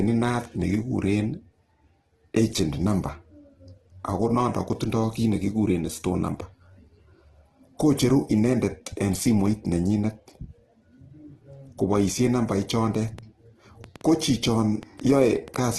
inat ne kikuren agent number ako notok ko tindai kit ne kikure store number. Ko cheru inendet eng' simoit ne nyinet kopoishen namban ichotet. Ko chichon yoe kasit